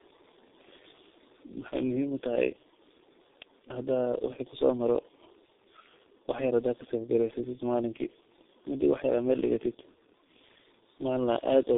Maxaay muhiim utahay hada wixii ku soo maro wax yer hadaa ka sefgreysid, maalinkii hadii wax yer aad meel dhigatid malin ay aad